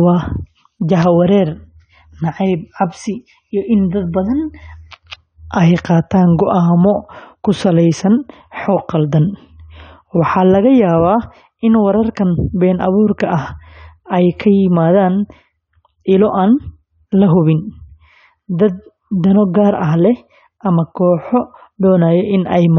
jahawareer, nacayb, cabsi, iyo in dad badan ay qaataan go'aanno ku saleysan xog khaldan; waxaa laga yaabaa in wararkan been abuurka ahi ay ka yimaadaan ilo aan la hubin, dad dano gaar ah leh, ama kooxo doonaya in ay